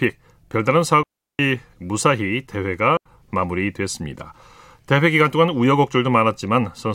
별다른 사고 없이 무사히 대회가 마무리됐습니다. 대회 기간 동안 우여곡절도 많았지만